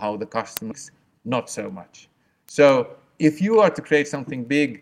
how the customer thinks? Not so much. So if you are to create something big,